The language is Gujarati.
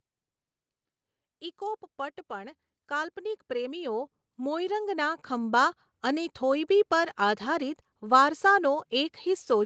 ઇકોપ પટ પણ કાલ્પનિક પ્રેમીઓ મોઇરંગના ખંબા અને થોઇબી પર આધારિત વારસાનો એક હિસ્સો